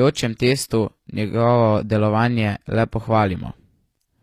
mirujočem testu njegovo delovanje le pohvalimo.